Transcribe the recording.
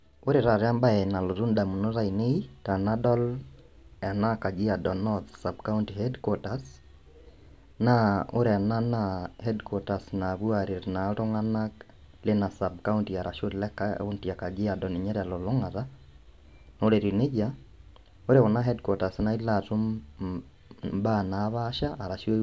Kore taata embai nalotuu ndamunot ainen tanadol ana kajiado North sub-county headquaters, naa ore ena naa headquaters naapuo naa aret naa ltung'anak leinia sub-county arashu le county e kajiado ninye telulung'ata, oree etuu neja kore kuna headquaters naa ilo atum mbaa napaasa arashu